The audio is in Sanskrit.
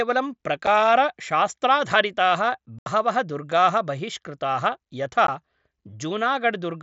केवलं प्रकारशास्त्राधारिताः बहवः दुर्गाः बहिष्कृताः यथा जूनागढ़दुर्गः